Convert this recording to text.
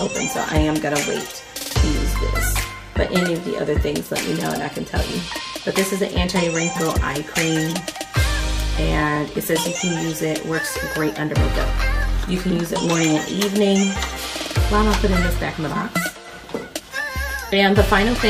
open, so I am gonna wait to use this. But any of the other things, let me know and I can tell you. But this is an anti-wrinkle eye cream. And it says you can use it, works great under makeup. You can use it morning and evening. Why am I putting this back in the box? And the final thing